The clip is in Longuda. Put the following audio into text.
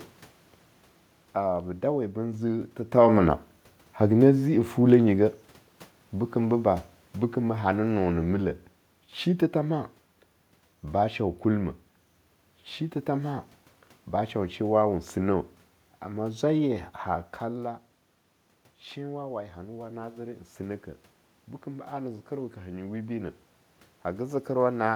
ba dawe ben zi thetheumena haga na zi n fuleh nyigeh, bekemboba, beke bo hani no ni milleh, shi thithamha ba shau kulmeh, shi thithamhar ba shau shen wawen sineweh amma zwaiye ha kalla shenwa waye hana wana zere n sineke bekem bo ana zekerwe ka hanyi wibineh, haga zekerwa na